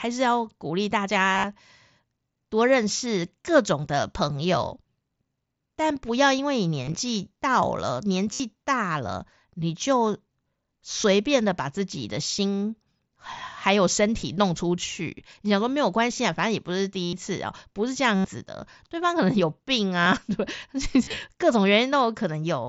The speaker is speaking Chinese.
还是要鼓励大家多认识各种的朋友，但不要因为你年纪到了，年纪大了，你就。随便的把自己的心还有身体弄出去，你想说没有关系啊，反正也不是第次啊，不是这样子的。对方可能有病啊，对，各种原因都有可能有